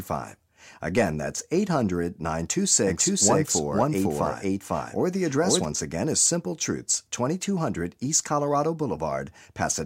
Again, that's 800 926 1485. Or the address once again is Simple Truths, 2200 East Colorado Boulevard, Pasadena,